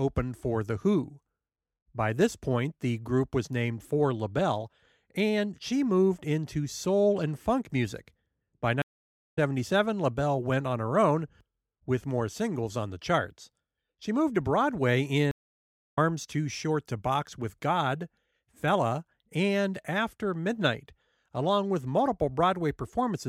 opened for The Who. By this point, the group was named For LaBelle, and she moved into soul and funk music. By 1977, LaBelle went on her own with more singles on the charts. She moved to Broadway in Arms Too Short to Box with God, Fela, and After Midnight, along with multiple Broadway performances